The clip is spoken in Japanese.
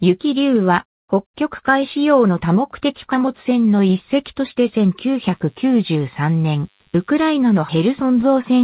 雪竜は、北極海仕様の多目的貨物船の一隻として1993年、ウクライナのヘルソン造船